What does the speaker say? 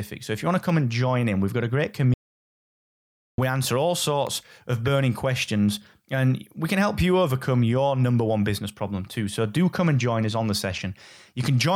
So if you want to come and join in, we've got a great community we answer all sorts of burning questions, and we can help you overcome your number one business problem too. So do come and join us on the session. You can join